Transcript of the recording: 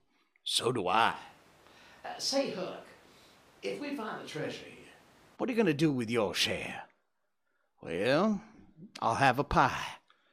So do I. Uh, say, Huck, if we find a treasure here, what are you going to do with your share? Well, I'll have a pie,